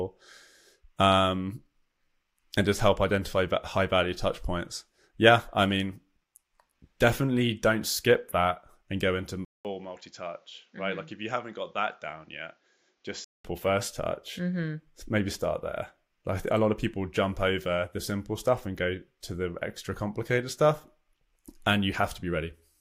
um, and just help identify high-value touch points. Yeah, I mean, definitely don't skip that and go into full multi-touch, right? Mm-hmm. Like if you haven't got that down yet, just simple first touch, mm-hmm. maybe start there like a lot of people jump over the simple stuff and go to the extra complicated stuff and you have to be ready